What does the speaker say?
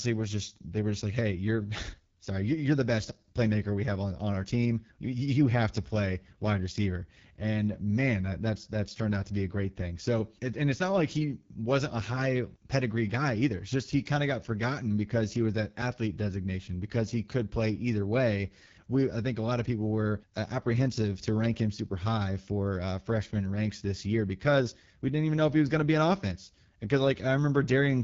was just, they were just like, hey, you're sorry, you're the best playmaker we have on, on our team. You, you have to play wide receiver. And man, that, that's that's turned out to be a great thing. So, it, and it's not like he wasn't a high pedigree guy either. It's just he kind of got forgotten because he was that athlete designation because he could play either way. We I think a lot of people were uh, apprehensive to rank him super high for uh, freshman ranks this year because we didn't even know if he was going to be an offense because like I remember Derion